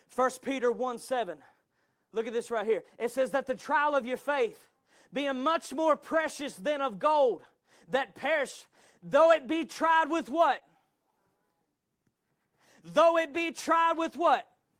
1 Peter 1 7. Look at this right here. It says that the trial of your faith, being much more precious than of gold that perish, though it be tried with what? Though it be tried with what?